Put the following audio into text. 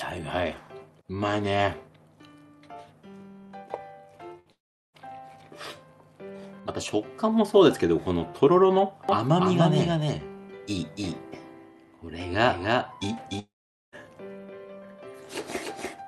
はいはいうまいねた食感もそうですけど、このとろろの甘みがね、いい。これがいい。